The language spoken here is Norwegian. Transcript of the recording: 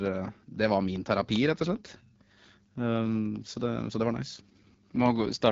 det, var, min terapi, rett og slett. Så det, så det var nice. Må starta